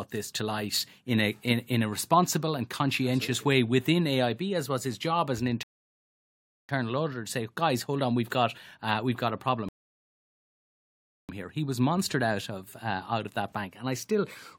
this to light in a in, in a responsible and conscientious way within AIB, as was his job as an internal auditor, to say, guys, hold on, we've got uh, we've got a problem here. He was monstered out of uh, out of that bank, and I still